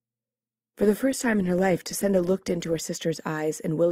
For the first time in her life, Tacenda looked into her sister's eyes and Willia